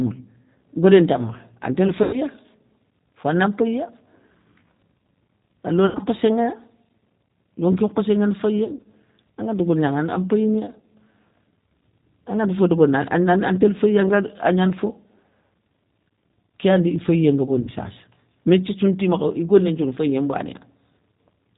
moula, godé nta makha, an télé féyiya, fo ana mpéyiya, a lona nkhossé nŋaya. yonki nkhassé gnani féyiyéŋa, anganta golignanŋa, an mpéyina, anganta fo débérini an télé féyiya anga agnane fo. Kéyandi iféyiyé nobondi sasa, méthiéssounti makha igolé nthiouna féyiyé mbana,